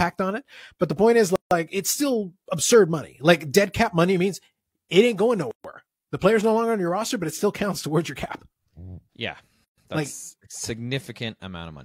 impact on it. But the point is, like, it's still absurd money. Like, dead cap money means it ain't going nowhere. The player's no longer on your roster, but it still counts towards your cap. Yeah. That's like significant amount of money.